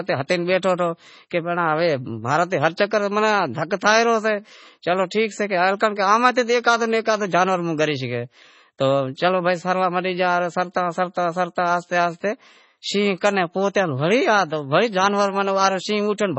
ہتے بیٹھو کہ بھینڑاں ماں رے تو ہر چکر دھک تھائے رہیو سئے ، چلو ٹھیک سئے کہ امڑے ہوں ہیک ناں ہیک آدہو جانور تاں ہوں گریش۔ چلو بھائی سرواں مٹی گیا سرتاں سرتاں آہستے آہستے شینہں کنے پہچیا ورے آوے شینہں اوٹھیو جانور